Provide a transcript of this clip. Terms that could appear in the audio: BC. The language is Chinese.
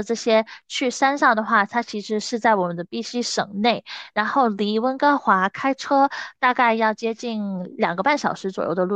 这些去山上的话，它其实是在我们的 BC 省内，然后离温哥华开车大概要接近两个半小时左右的路